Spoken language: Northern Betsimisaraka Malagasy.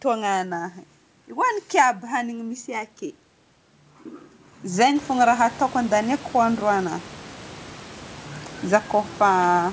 fotoagna anahy. Hohagniko aby hanigny misy akeo. Zegny fôgna raha ataoko handaniako andro anahy. Zaho kofa